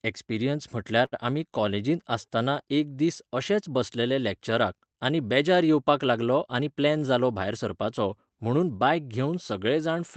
experience म्हटल्यार आमी कॉलेजींत आसताना एक दीस अशेच बसलेले लॅक्चराक आनी बेजार येवपाक लागलो आनी प्लॅन जालो भायर सरपाचो, म्हणून बायक घेवन सगळे जाण